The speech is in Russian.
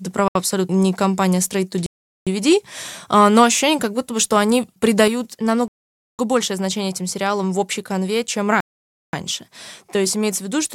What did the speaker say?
ты права, абсолютно не компания straight to DVD, а, но ощущение как будто бы, что они придают намного большее значение этим сериалам в общей конве, чем раньше. То есть имеется в виду, что